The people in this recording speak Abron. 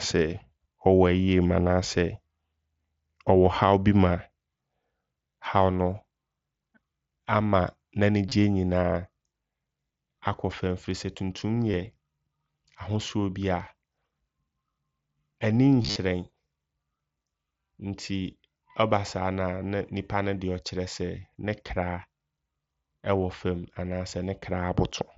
anaasɛ ɔwɔ ayie mu anaasɛ ɔwɔ bi mu a, haw no ama n'ani gyeeɛ nyinaa kɔ fam. Firi sɛ tuntum yɛ ahosuo bia ani nhyerɛn. Nti ɔba saa na ne nnipa no de ɔɔkyerɛ sɛ ne kra wɔ fam anaasɛ ne kra aboto.